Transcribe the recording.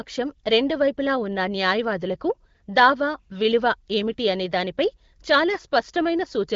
సాక్ష్యం రెండు వైపులా ఉన్న న్యాయవాదులకు దావా విలువ ఏమిటి అనే దానిపై చాలా స్పష్టమైన సూచనను